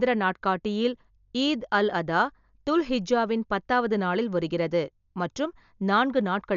நாட்காட்டியில், ஈத் அல்-அதா துல்-ஹிஜ்ஜாவின் பத்தாவது நாளில் வருகிறது மற்றும் நான்கு நாட்களுக்கு